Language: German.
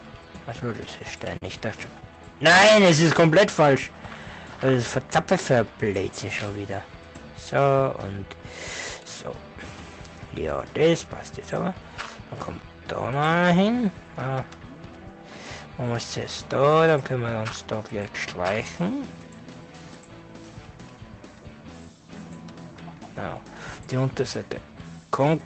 Achso, das ist Stein. nicht dachte schon. Nein, es ist komplett falsch. Also das verzapfe verbläht sich schon wieder. So und so. Ja, das passt jetzt aber. Dann kommt da mal hin. Ah. Und was ist das da? Dann können wir uns da gleich streichen. Genau. Die Unterseite. Konka.